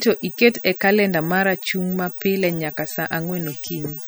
to ikt e kalenda mara chung' ma pile nyaka saa ang'wen okinyi